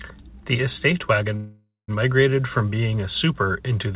The Estate Wagon migrated from being a Super into